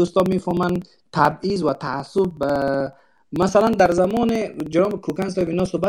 دوستان میفهمن تبعیض و تعصب مثلا در زمان جناب کوکن صاحب اینا صحبت